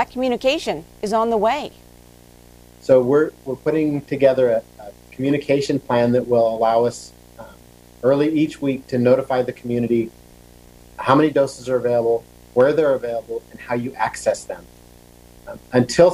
That communication is on the way. So we're, we're putting together a, a communication plan that will allow us um, early each week to notify the community how many doses are available, where they're available, and how you access them until